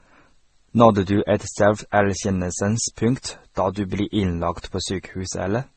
Nådde du et selverkjennelsens punkt da du ble innlagt på sykehus, eller?